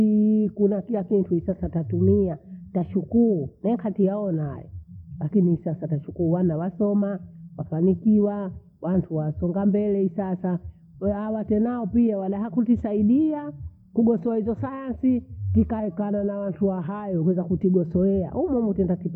tivii. Kuna pia tenki sasa tatumia tashukuu nikazi yao na hayo. Lakini sasa tachua wana wasoma wafanikiwa, wantu wasonga mbele hii sasa. Hehawa tenaopia wala hakuzisaidia kugwata hizo sayansi tikae kana na watu hai waweze kutija zoea humu humu taenda